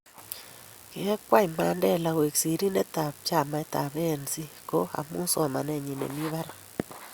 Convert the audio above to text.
keekwei Mandela koek sirindetab chamaitab A.N.C ko omu somanenyin nemi barak